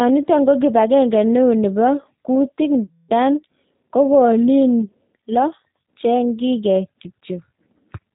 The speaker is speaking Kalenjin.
Noniton ko kipangenge neo nepo kutik, ndadan ko kolyn lo cheng ginge kityo.